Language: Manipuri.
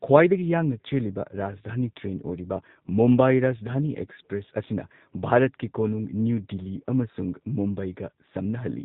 ꯈ꯭ꯋꯥꯏꯗꯒꯤ ꯌꯥꯡꯅ ꯆꯦꯜꯂꯤꯕ ꯔꯥꯖꯙꯥꯅꯤ ꯇ꯭ꯔꯦꯟ ꯑꯣꯏꯔꯤꯕ ꯃꯨꯝꯕꯥꯏ ꯔꯥꯖꯙꯥꯅꯤ ꯑꯦꯀ꯭ꯁꯄ꯭ꯔꯦꯁ ꯑꯁꯤꯅ ꯚꯥꯔꯠꯀꯤ ꯀꯣꯅꯨꯡ ꯅꯤꯎ ꯗꯤꯜꯂꯤ ꯑꯃꯁꯨꯡ ꯃꯨꯝꯕꯥꯏꯒ ꯁꯝꯅꯍꯜꯂꯤ꯫